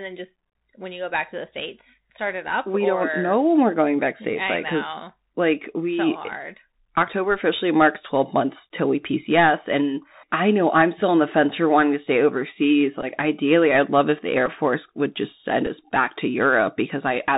then just when you go back to the states started up? We or... don't know when we're going back states, like because like we so hard. October officially marks 12 months till we PCS and I know I'm still on the fence for wanting to stay overseas. Like ideally I'd love if the Air Force would just send us back to Europe because I